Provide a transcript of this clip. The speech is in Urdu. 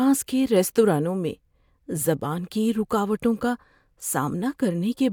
فرانس کے ریستورانوں میں زبان کی رکاوٹوں کا سامنا کرنے کے